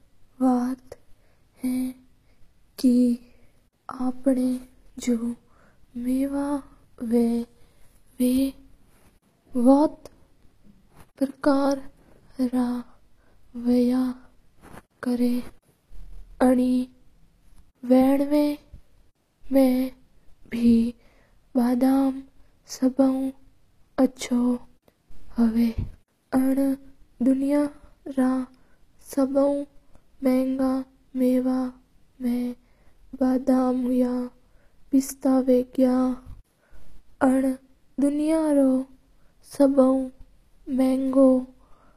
बात हा के अपना मावा हवा जका बोध प्रेयर रा हाया अर हा एना सबव मेनगे मावा बादाम रा हवा हा। एना दुनिया मा गनी मेंगा मेंग मावा हवा एं दुनिया रो सबव मेनो